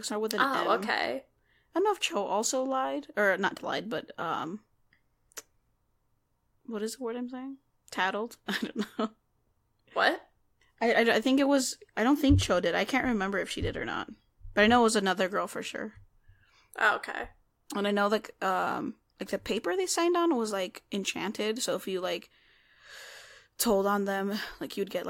start with an Oh, M. okay. I don't know if Cho also lied, or not lied, but um, what is the word I'm saying? Tattled? I don't know. What? I, I, I think it was. I don't think Cho did. I can't remember if she did or not. But I know it was another girl for sure. Oh, okay. And I know like um like the paper they signed on was like enchanted. So if you like told on them, like you'd get